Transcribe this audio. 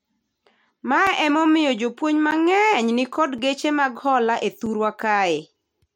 Ma ema omiyo jopuonj mangeny nikod geche mag hola e thurwa kae